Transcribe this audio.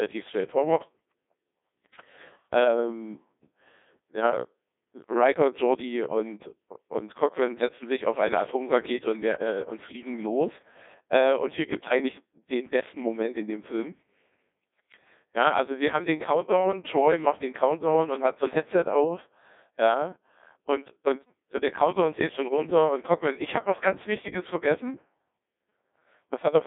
relativ straightforward. Ähm, ja, Riker, Jordi und, und Cochrane setzen sich auf eine Atomrakete und, wir, äh, und fliegen los. Äh, und hier gibt es eigentlich den besten Moment in dem Film. Ja, also sie haben den Countdown, Troy macht den Countdown und hat so ein Headset auf. Ja, und, und und der Countdown zählt schon runter und Cochran, ich habe was ganz Wichtiges vergessen. Was hat er